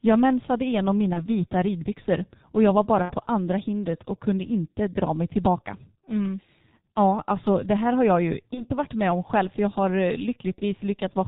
Jag mensade igenom mina vita ridbyxor och jag var bara på andra hindret och kunde inte dra mig tillbaka. Mm. Ja, alltså det här har jag ju inte varit med om själv för jag har eh, lyckligtvis lyckats vara